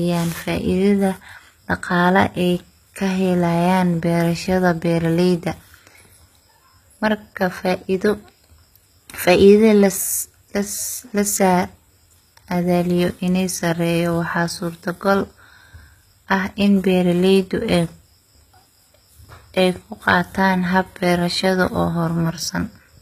faiidada dhaqaale ay kahelayaan berashada beraleyda marka faiido, faiidada lasadaaliyo inay sareeyo waxa surto gaal ah iin beraleydu ay ay kuqataan hab berashadu oo hormarsan.